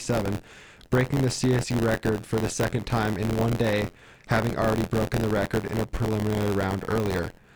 breaking the CSU record for the second time in one day, having already broken the record in a preliminary round earlier.